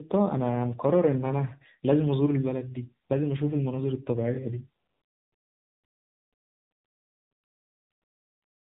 خطة أنا مقرر إن أنا لازم أزور البلد دي لازم أشوف المناظر الطبيعية دي